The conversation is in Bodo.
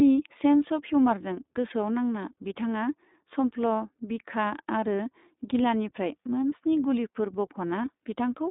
सेन्स अफ हिइउमारजों गोसोआव नांना बिथांआ सम्फ्ल, बिखा आरो गिलानिफ्राय मोनस्नि गुलिफोर बख'ना बिथांखौ